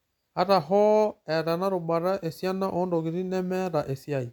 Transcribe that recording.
Ata hoo, eeta ena rubata esiana oontokiting' nemeeta esiai.